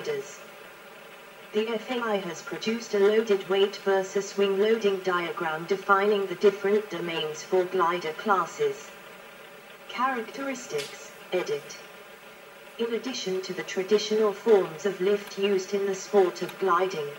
gliders. The FAI has produced a loaded weight versus wing loading diagram defining the different domains for glider classes. Characteristics, edit. In addition to the traditional forms of lift used in the sport of gliding,